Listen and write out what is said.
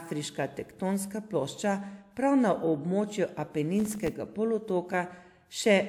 afriška tektonska plošča prav na območju Apeninskega polotoka še